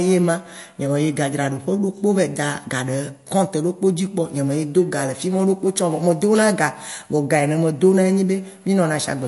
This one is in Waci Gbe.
ye ma, nye meyi gadzraɖoƒe ɖokpo va yi da ga ɖe Compt ɖokpo dzi kpɔ, nye me yi do ga le fimɔwo ɖokpo tsã o. Vɔa me dona ga, vɔ ga yi ne me dona ye nye be, mì nɔna sie agbetɔ